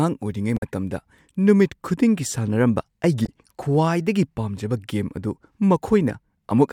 ꯑꯉꯥꯡ ꯑꯣꯏꯔꯤꯉꯩ ꯃꯇꯝꯗ ꯅꯨꯃꯤꯠ ꯈꯨꯗꯤꯡꯒꯤ ꯁꯥꯟꯅꯔꯝꯕ ꯑꯩꯒꯤ ꯈ꯭ꯋꯥꯏꯗꯒꯤ ꯄꯥꯝꯖꯕ ꯒꯦꯝ ꯑꯗꯨ ꯃꯈꯣꯏꯅ ꯑꯃꯨꯛ